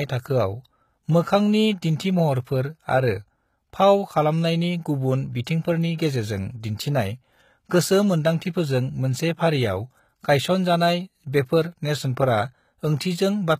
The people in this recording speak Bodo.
थाखोआव, मोखांनि दिन्थिमहरफोर आरो फाव खालामनायनि गुबुन बिथिंफोरनि गेजेरजों दिन्थिनाय गोसो मोन्दांथिफोरजों मोनसे फारियाव गायसन जानाय बेफोर नेरसोनफोरा ओंथिजों